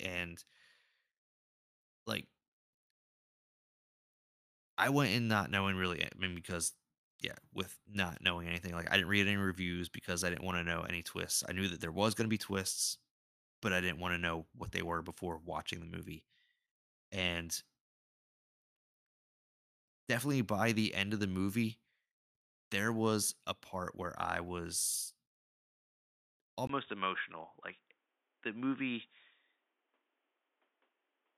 and like I went in not knowing really I mean because yeah, with not knowing anything. Like I didn't read any reviews because I didn't want to know any twists. I knew that there was going to be twists, but I didn't want to know what they were before watching the movie. And definitely by the end of the movie, there was a part where I was almost emotional. Like the movie,